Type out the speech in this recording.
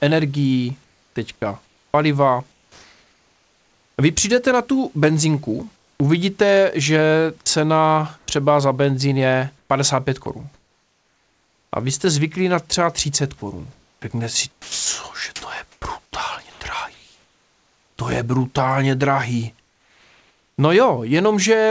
energií, teďka paliva. Vy přijdete na tu benzinku, uvidíte, že cena třeba za benzín je 55 korun. A vy jste zvyklí na třeba 30 korun. Řekne si, cože to je brutálně drahý. To je brutálně drahý. No jo, jenomže